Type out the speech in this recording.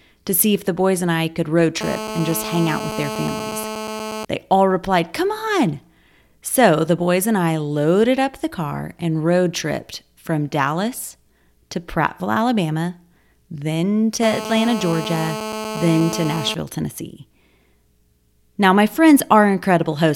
to see if the boys and I could road trip and just hang out with their families. They all replied, Come on! So the boys and I loaded up the car and road tripped from Dallas to Prattville, Alabama, then to Atlanta, Georgia, then to Nashville, Tennessee. Now, my friends are incredible